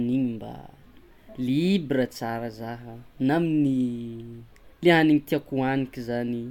amin'igny mba libra tsara zah na amin'ny le hagniny tiako hoaniky